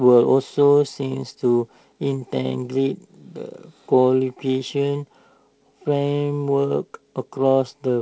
will also seeks to integrate the qualification frameworks across the